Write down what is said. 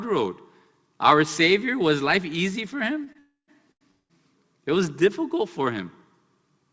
road. Our Savior, was life easy for him? It was difficult for him.